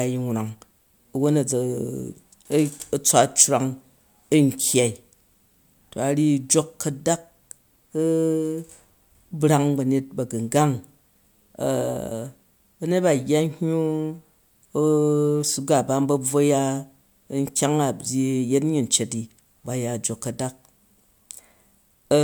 yin wrang awwon aʒa a tswa awang an kyyai. To a ryyi jok kadak brang banyet ba̱gangang banyet ba a byyi nhyuu. Sugar, ban ba bvwo ya nkyang a yet nyyi cet n ba ya jok kadak,